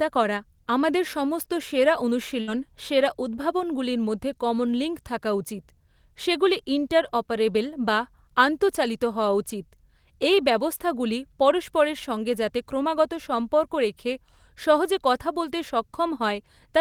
করা, আমাদের সমস্ত সেরা অনুশীলন, সেরা উদ্ভাবনগুলির মধ্যে কমন লিঙ্ক থাকা উচিত, সেগুলি ইন্টার অপারেবল বা আন্তঃচালিত হওয়া উচিত, এই ব্যবস্থাগুলি পরস্পরের সঙ্গে যাতে ক্রমাগত সম্পর্ক রেখে সহজে কথা বলতে সক্ষম হয়, তা